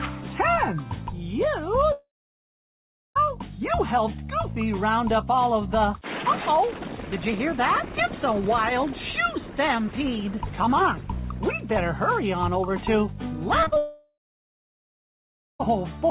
You pal! You helped Goofy round up all of the... Uh-oh! Did you hear that? It's a wild shoe stampede. Come on, we'd better hurry on over to level Oh